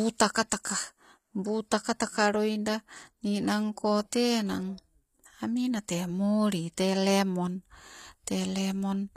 takataka, buu takataka loida ninang koo tei enang amiinate moli tee lemon, tee lemon